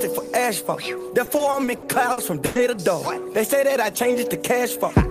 for asphalt. Therefore, I'm in clouds from day to dawn. They say that I change it to cash flow.